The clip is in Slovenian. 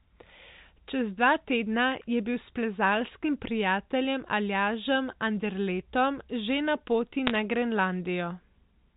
Čez dva tedna je bil s plezalskim prijateljem Aljažem Anderletom že na poti na Grenlandijo.